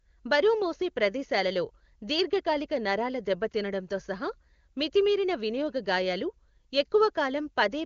బరువు మోసే ప్రదేశాలలో దీర్ఘకాలిక నరాల దెబ్బతినడంతో సహా మితిమీరిన వినియోగ గాయాలు, ఎక్కువ కాలం పదే